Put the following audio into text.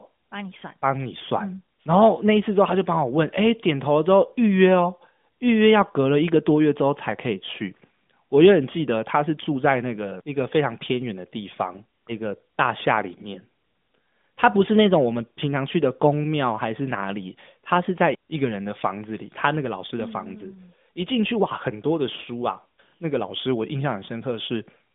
帮你算，帮你算。然后那一次之后，他就帮我问，哎，点头了之后预约哦，预约要隔了一个多月之后才可以去。我有点记得他是住在那个一个非常偏远的地方，一个大厦里面。他不是那种我们平常去的宫庙还是哪里，他是在一个人的房子里，他那个老师的房子。一进去哇，很多的书啊。那个老师我印象很深刻，是